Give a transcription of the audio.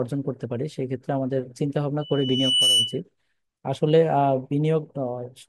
অর্জন করতে পারি সেক্ষেত্রে আমাদের চিন্তা ভাবনা করে বিনিয়োগ করা উচিত আসলে আহ, বিনিয়োগ